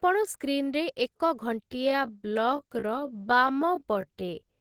ଆପଣ ସ୍କ୍ରିନ୍‌ରେ ଏକ ଘଣ୍ଟିଆ ବ୍ଲକ୍‌ର ବାମ ପଟେ